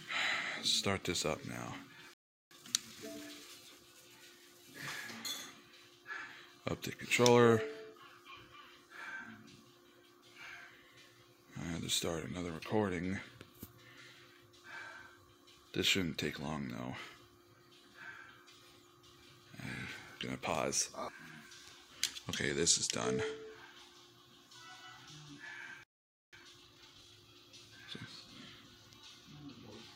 start this up now. Update controller. I had to start another recording. This shouldn't take long though. I'm gonna pause. Okay, this is done.